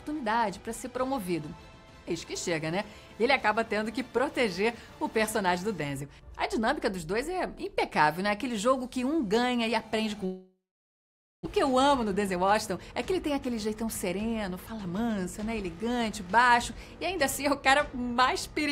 oportunidade para ser promovido eis que chega, né? Ele acaba tendo que proteger o personagem do Denzel. A dinâmica dos dois é impecável, né? Aquele jogo que um ganha e aprende com o que eu amo no Denzel Washington é que ele tem aquele jeitão sereno, fala mansa, né? Elegante, baixo e ainda assim é o cara mais